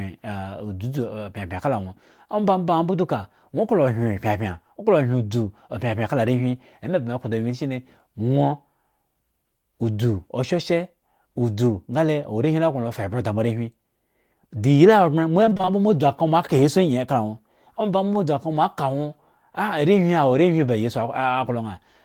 hyen dzudzu apyapyan kala ŋwo, ombamba ŋha mbo duka, ŋwo klo hyen pyapyan ŋwo klo hyen dzu pyapyan kala arehwin ema ba me ka la da ŋwo yi shirri ŋwo udzu oshoshe udzu nga le ŋwo wo arehwin la ba ŋwo la fa ebwe da moarehwin di iyi ahogbren, omba ŋha moadzu aka ŋwo mo aka iyesu angyi kala ŋwo, omba ŋha mbo mo adzu aka ŋwo ah arehwin hi awo arehwin ba iyesu aklo ŋha